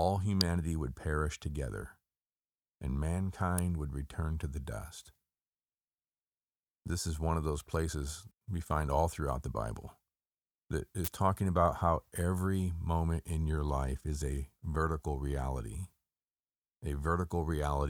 all humanity would perish together, and mankind would return to the dust. This is one of those places we find all throughout the Bible that is talking about how every moment in your life is a vertical reality a vertical reality